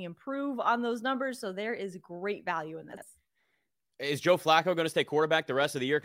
improve on those numbers. So there is great value in this. Is Joe Flacco going to stay quarterback the rest of the year? Because